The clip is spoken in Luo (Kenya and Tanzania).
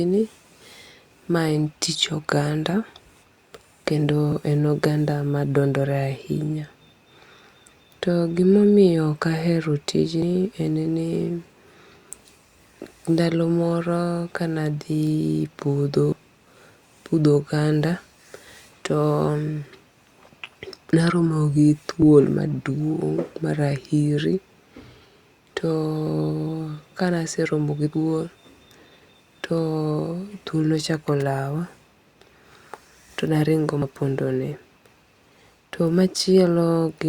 mae en tich oganda, kendo en oganda ma dondore ahinya, to gimamiyo okaero tijni en niya ndalo moro kane athi puotho pitho oganda too naromo gi thuol maduong' marahiri to kane aseromo gi thuol to thuol nochako lawa to naringo' manapondene, to machielo